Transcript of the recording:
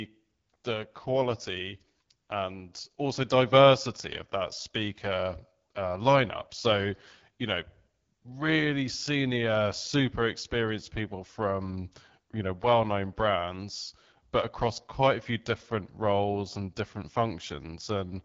the quality and also diversity of that speaker uh, lineup. So, you know, really senior, super experienced people from you know well known brands but across quite a few different roles and different functions. And